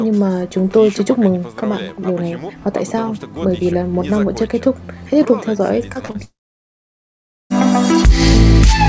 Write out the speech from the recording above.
nhưng mà chúng tôi chưa chúc mừng các bạn điều này và tại sao bởi vì là một năm vẫn chưa kết thúc hãy tiếp tục theo dõi các thông